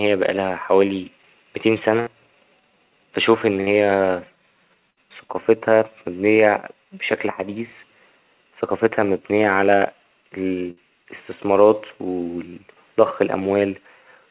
هي بقالها حوالي متين سنة بشوف إن هي ثقافتها مبنيه بشكل حديث ثقافتها مبنيه على الإستثمارات و ضخ الأموال